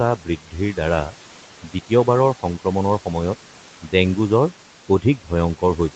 বৃদ্ধিৰ দ্বাৰা দ্বিতীয়বাৰৰ সংক্ৰমণৰ সময়ত ডেংগু জ্বৰ অধিক ভয়ংকৰ হৈ